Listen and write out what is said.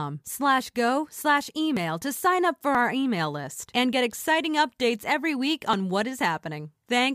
slash go slash email to sign up for our email list and get exciting updates every week on what is happening. Thanks,